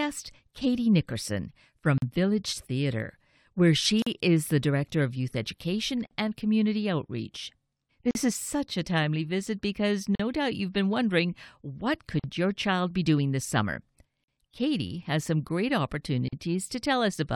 guest, Kati Nickerson from Village Theatre, where she is the Director of Youth Education and Community Outreach. This is such a timely visit because no doubt you've been wondering what could your child be doing this summer? Kati has some great opportunities to tell us